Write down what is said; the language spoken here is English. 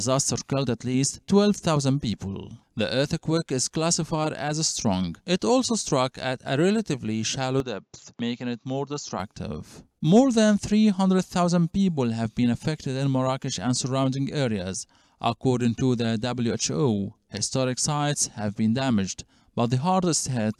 disaster killed at least 12,000 people. The earthquake is classified as strong. It also struck at a relatively shallow depth, making it more destructive. More than 300,000 people have been affected in Marrakesh and surrounding areas. According to the WHO, historic sites have been damaged, but the hardest hit